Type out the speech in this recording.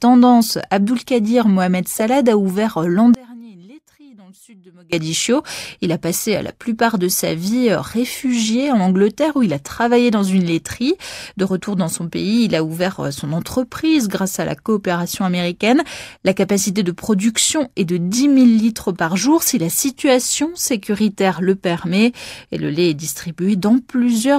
tendance, Abdulkadir Mohamed Salad a ouvert l'an dernier une laiterie dans le sud de Mogadiscio. Il a passé la plupart de sa vie réfugié en Angleterre où il a travaillé dans une laiterie. De retour dans son pays, il a ouvert son entreprise grâce à la coopération américaine. La capacité de production est de 10 000 litres par jour. S'il la situation sécuritaire le permet et le lait est distribué dans plusieurs